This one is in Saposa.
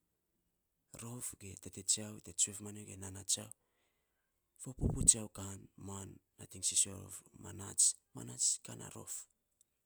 rof tete tsiau te tsue of ma nyo ge nana tsiau fo pupu tsiau kan muan nating sisio ror tsiau manats, manats ka na rof.